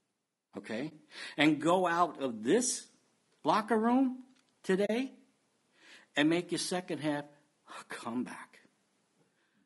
Okay? And go out of this locker room today and make your second half a comeback